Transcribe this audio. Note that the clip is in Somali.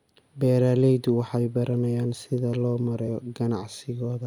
Beeraleydu waxay baranayaan sida loo maareeyo ganacsigooda.